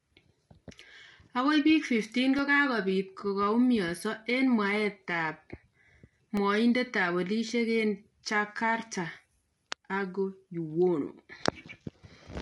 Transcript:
Agoi bik 15 kokakobit kokaumianso eng' mwaet ab mwaindet ab polisiek eng' Jakarta, Argo Yuwono.